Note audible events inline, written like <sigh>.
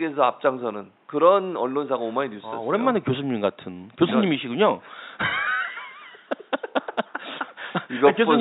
세계에서 앞장서는 그런 언론사가 오마이뉴스였어요. 아, 오랜만에 교수님 같은 교수님이시군요. <laughs> 이거 교수님,